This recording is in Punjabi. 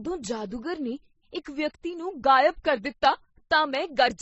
ਜਦੋਂ ਜਾਦੂਗਰ ਨੇ ਇੱਕ ਵਿਅਕਤੀ ਨੂੰ ਗ਼ਾਇਬ ਕਰ ਦਿੱਤਾ ਤਾਂ ਮੈਂ ਗਰਜਿਆ!